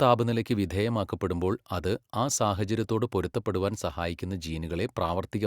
താപനിലയ്ക്ക് വിധേയമാക്കപ്പെടുമ്പോൾ അത് ആ സാഹചര്യത്തോട് പൊരുത്തപ്പെടുവാൻ സഹായിക്കുന്ന ജീനുകളെ പ്രാവർത്തികമാക്കുന്നു.